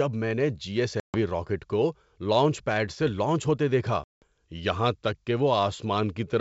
جب میں نے جی ایس وی راکٹ کو لانچ پیڈ سے لانچ ہوتے دیکھا یہاں تک کہ وہ آسمان کی